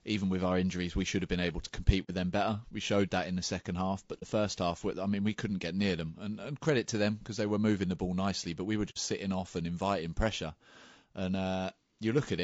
even with our injuries, we should have been able to compete with them better. We showed that in the second half, but the first half, I mean, we couldn't get near them. And, and credit to them because they were moving the ball nicely, but we were just sitting off and inviting pressure. And uh, you look at